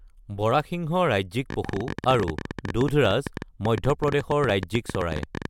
বৰাসিংহ ৰাজ্যিক পশু আৰু দুধৰাজ মধ্যপ্ৰদেশৰ ৰাজ্যিক চৰাই।